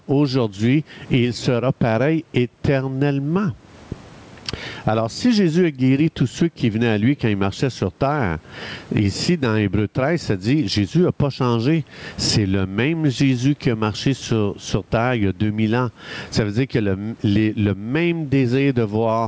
aujourd'hui, et il sera pareil éternellement. Alors si Jésus a guéri tous ceux qui venaient à lui quand il marchait sur terre, ici dans Hébreu 13, ça dit Jésus n'a pas changé. C'est le même Jésus qui a marché sur, sur, terre il y a 2000 ans. Ça veut dire que le, le même désir de, voir,